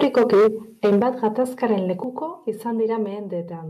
Historikoki, hainbat gatazkaren lekuko izan dira mendeetan